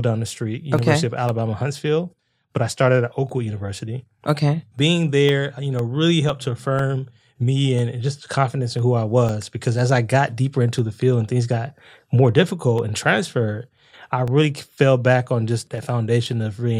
down the street, University okay. of Alabama Huntsville. But I started at Oakwood University. Okay, being there, you know, really helped to affirm me and, and just confidence in who I was because as I got deeper into the field and things got more difficult and transferred, I really fell back on just that foundation of really